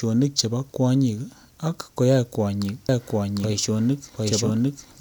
boishonik chebo kwonyik ak koyoei kwonyik boishonik chebo